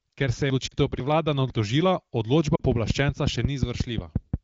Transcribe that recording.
Ker se je vlada na odločitev pritožila, odločba pooblaščenca še ni izvršljiva.